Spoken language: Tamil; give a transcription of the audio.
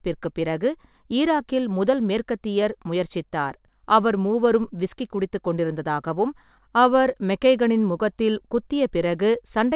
படையெடுப்பிற்குப் பிறகு ஈராக்கில் முதல் மேற்கத்தியர் முயற்சித்தார், அவர் மூவரும் விஸ்கி குடித்துக்கொண்டிருந்ததாகவும் அவர் மெக்கைகனின் முகத்தில் குத்திய பிறகு